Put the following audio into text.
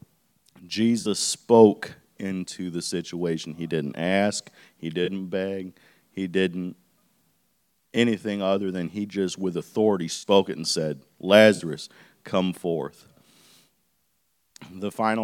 Jesus spoke into the situation. He didn't ask, he didn't beg, he didn't anything other than he just, with authority, spoke it and said, Lazarus, come forth. The final.